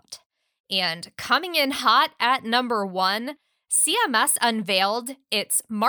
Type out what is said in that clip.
And coming in hot at number one, CMS unveiled its